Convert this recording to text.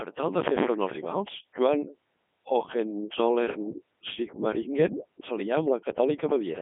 Per tal de fer front als rivals Joan Hohenzollern-Sigmaringen s'alià amb la catòlica Baviera.